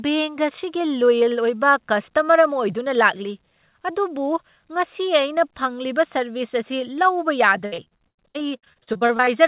Bank ꯑꯁꯤꯒꯤ loyal ꯑꯣꯏꯕ customer ꯑꯃ ꯑꯣꯏꯗꯨꯅ ꯂꯥꯛꯂꯤ, ꯑꯗꯨꯕꯨ ꯉꯁꯤ ꯑꯩꯅ ꯐꯪꯂꯤꯕ ꯁꯔꯕꯤꯁ ꯑꯁꯤ ꯂꯧꯕ ꯌꯥꯗ꯭ꯔꯦ꯫ ꯑꯩ ꯁꯨꯄꯔꯚꯥꯏꯖꯔ